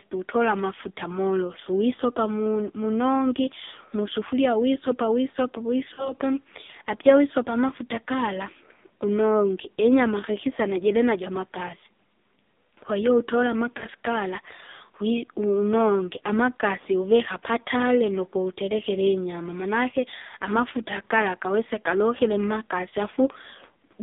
utola amafuta molosu, uwisopa mu- munongi, musufuria wisopa wisopa wisopa. Apyawisopa amafuta gala, unongi inyama kakisa najilinajo amakasi, kwahiyo utola amakasi gala, wi- unongi amakasi uvika patari nukuterekera inyama. Manake amafuta gala kaweseka lokire mmakasi afu,